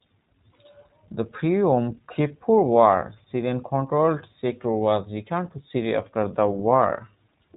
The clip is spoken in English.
The pre-Yom Kippur War Syrian-controlled sector was returned to Syria after the war.